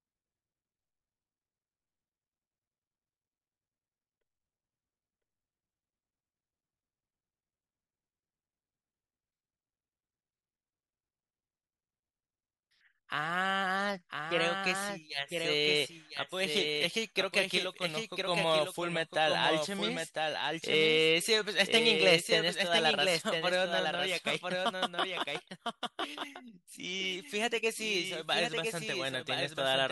Ah, creo que sí, ya sé. Ah, pues es que, es que creo que aquí lo conozco como Full Metal Alchemist. Eh, sí, pues, está en inglés, tenés toda la razón, pero no, no había caído. Sí, fíjate que sí, so- ba- es bastante